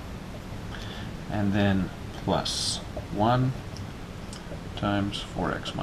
and then plus 1 times 4x